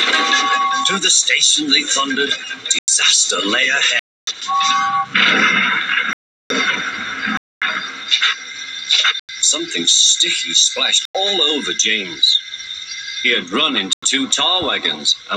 Through the station they thundered, disaster lay ahead. Something sticky splashed all over James. He had run into two tar wagons